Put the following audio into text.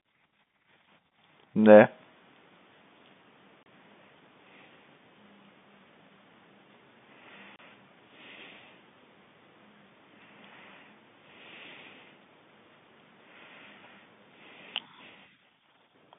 ne,